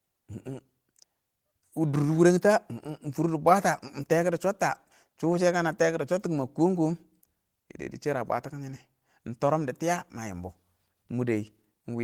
ing dʊr dɪ wurete, ɪng fʊr dɪ bwatə, ingteku dɪ shottə shuwishɛ kana ingteko dɪ shottu na na ma koom koom shdɔ dɪ shəri a bwantʊkun shine ingtorim dɪ tiya ma yɪmb mɔ dɛ ɪng